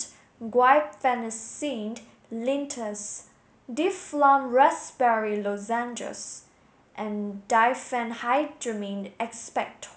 Guaiphenesin Linctus Difflam Raspberry Lozenges and Diphenhydramine Expectorant